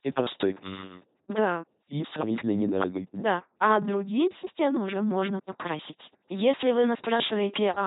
И простой. Да, и сравнительно недорогой. Да, а другие все стены уже можно покрасить. Если вы нас спрашиваете